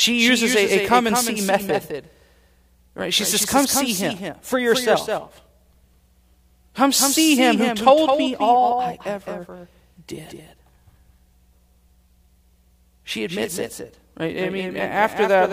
She uses a, a come and see method. Right? She says, Come see him for yourself. Come see him who told me all I ever did. She admits it. Right? I mean, after